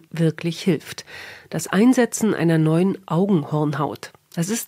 wirklich hilft. Das Einsetzen einer neuen Augenhornhaut. Das ist